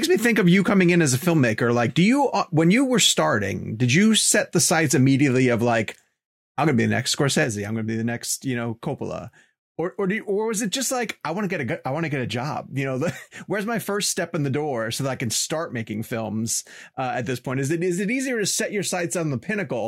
me think of you coming in as a filmmaker like do you uh, when you were starting did you set the sights immediately of like i'm gonna be the next scorsese i'm gonna be the next you know coppola or or, you, or was it just like i want to get a I want to get a job you know the, where's my first step in the door so that i can start making films uh, at this point is it is it easier to set your sights on the pinnacle